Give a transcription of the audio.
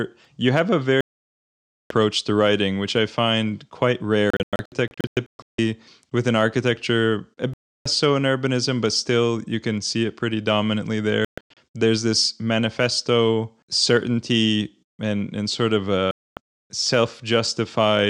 you have a very approach to writing, which I find quite rare in architecture. Typically, within architecture, a less so in urbanism, but still you can see it pretty dominantly there. There's this manifesto certainty and and sort of a self-justified.